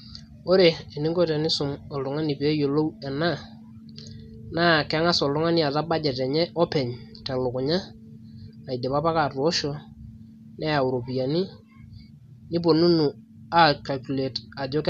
Ore eninko tenisum oltungani peyiolou ena naa kengas oltungani aata budget enye openy te lukunya naidipa apake atoosho niyau iropiyian niponunu ai calculate Ajo